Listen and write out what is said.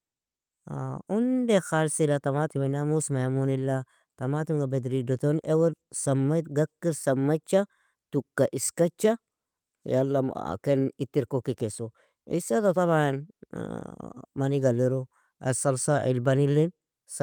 Unde khalsila tamatiminan musmaimunila tamatimga bedrido ton awir samir, gackir samacha tuka iskacha yala ken ittirk ukikesu. Issata taban manig aliru as_salsa ilbanilin,